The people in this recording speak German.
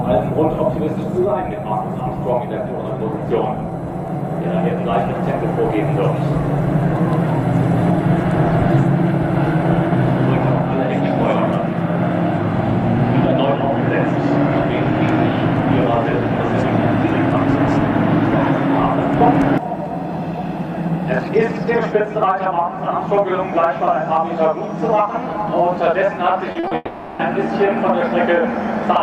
allen Grund, optimistisch zu sein mit Marcus Armstrong in der führenden Position, der dann jetzt gleich das Tempo vorgeben wird. Es ist dem Spitzenreiter Marcus Armstrong gelungen, gleich mal ein paar Meter Blut zu machen. Und stattdessen hat sich Juri ein bisschen von der Strecke